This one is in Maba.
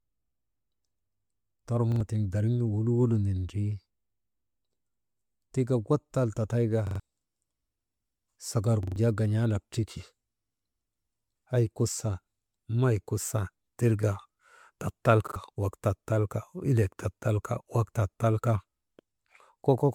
torŋoo tiigunu dariŋ nugu wulu wulu nindrii, tika wattal tatayka, sagargu jaa gan̰aanak triki, hey kusan, may kusan tirka tatalka, wak tatalka ilek tatalka, koko,